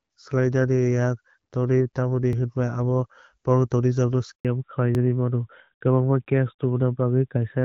swlainani yakni tonwui tamno hwnba bohrok touristrokno scam khlaiwi mano. Kwbangma cash tubuna bagwi kaisa